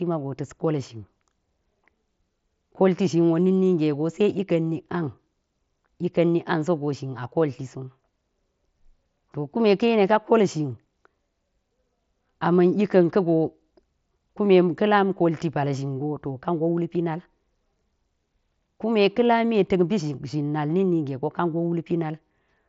mago ta̱s kol zhiin. kolti zhin wo na̱k ninge go se ika̱n nik ang. ika̱n nik ang so go zhin a kol dli so. To kume ka̱yene ka kol zhn a ma̱n ika̱n ka̱ go, kume ka̱ lam kolti bal zhin go to ka ngo wulpi nal, kume ka̱ la̱me ta̱k mbi zhin nal na̱k ninge go to ka ngo wulpi nal.